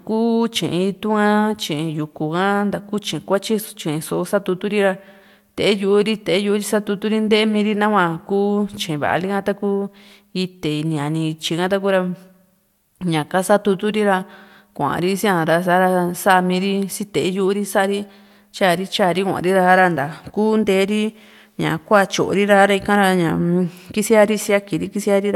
ña´ku tye´e itu´n ha tye´e yuku ha ntaku tye´e kuatyi tye´e só satuturi ra te´e yu´u ri te´e yu´ri satuturi ntee mi ri hua kuu tye´e va´a li taku tee ña ni ítyi ka taku ra ñaka satuturi ra kua´ri sia ra sa´ra sá miri si te´e yu´u sa´ri tya´ri tya´ri kua´ri ra nta kuntee ri ña kua tyóo ri ra ika ra ñaa-m kísiari siákiri kisíari